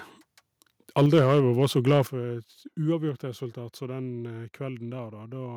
aldri har jeg vel vore så glad for et uavgjort-resultat som den kvelden der, da, da...